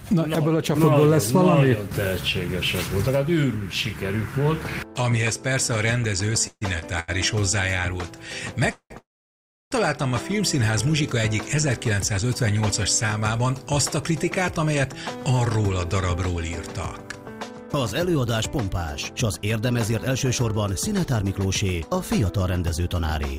Na, Na, ebből a csapatból lesz valami? Nagyon tehetségesek voltak, hát őrült sikerük volt. Amihez persze a rendező Szinetár is hozzájárult. Megtaláltam a Filmszínház muzsika egyik 1958-as számában azt a kritikát, amelyet arról a darabról írtak. Az előadás pompás, s az érdemezért elsősorban Szinetár Miklósé, a fiatal rendező tanári.